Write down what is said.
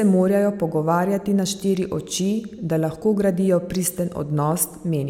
morajo pogovarjati na štiri oči, da lahko gradijo pristen odnos,